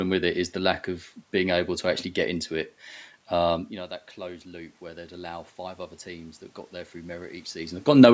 with it is the lack of being able to actually get into it. Um, you know, that closed loop where they'd allow five other teams that got there through merit each season. I've got no